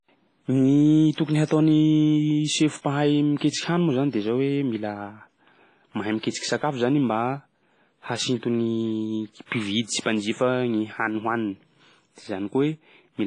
Gny tokony hataon'ny sefo mpahay miketriky hany moa zany de zao hoe: mila mahay miketsiky sakafo zany mba hahasinto ny mpividy sy mpanjifa gny hany hohany. De zany koa hoe mila